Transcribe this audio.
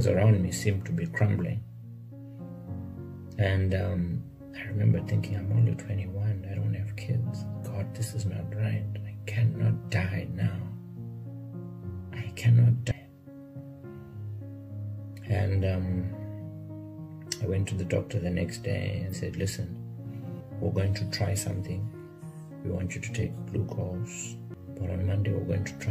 around me seemed to be crumbling. And um, I remember thinking, I'm only 21, I don't have kids. God, this is not right. I cannot die now. I cannot die. And um, I went to the doctor the next day and said, listen, we're going to try something. We want you to take glucose, but on Monday we're going to try